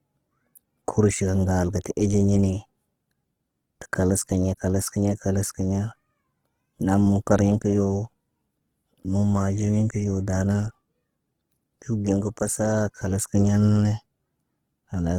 kurʃi ŋgal ga te eɟeyeni khalas kiɲa khalas kiɲa, khalas kiɲa naama koroɲ kuyu mum maajiniki wo dana khalas